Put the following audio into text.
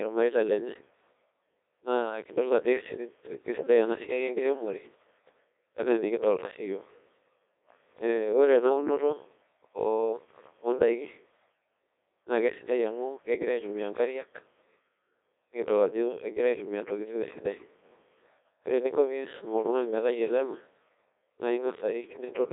irmareita lenye na idol ajo kesidai enasia enkiremore anaa enikidolita siyiok ore enaunoto ondakin na kesidai amu kegirai aitumia nkariak nikidol ajo egirai aitumia ntokitin esidai ore eninko peisum oltungani metayiolo ena na ingasa aisum oltungani